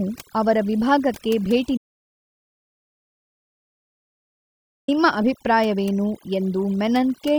ಅವರ ವಿಭಾಗಕ್ಕೆ ಭೇಟಿ ನಿಮ್ಮ ಅಭಿಪ್ರಾಯವೇನು ಎಂದು ಮೆನನ್